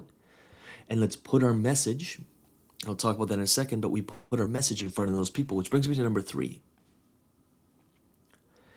And let's put our message, I'll talk about that in a second, but we put our message in front of those people, which brings me to number three.